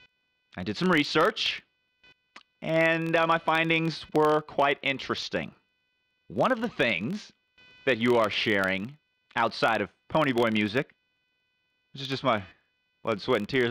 I did some research, and uh, my findings were quite interesting. One of the things that you are sharing outside of Poniiboi music, this is just my blood, sweat, and tears,